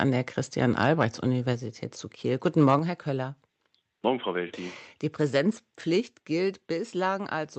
an der Christian-Albrechts-Universität zu Kiel. Guten Morgen, Herr Köller. Morgen, Frau Welti. Die Präsenzpflicht gilt bislang als